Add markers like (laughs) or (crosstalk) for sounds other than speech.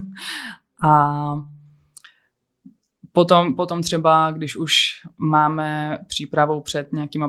(laughs) a Potom, potom třeba, když už máme přípravu před nějakýma